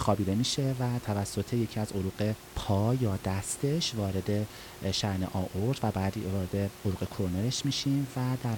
خوابیده میشه و توسط یکی از عروق پا یا دستش وارد شعن آورت و بعد وارد عروق کرونرش میشیم و در